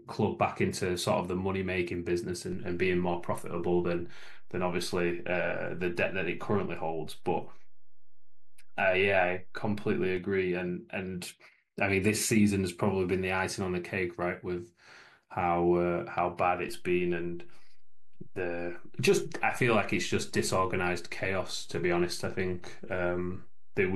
club back into sort of the money making business and, and being more profitable than than obviously uh, the debt that it currently holds. But uh, yeah, I completely agree. And and I mean, this season has probably been the icing on the cake, right? With how uh, how bad it's been, and the just I feel like it's just disorganized chaos, to be honest. I think um, that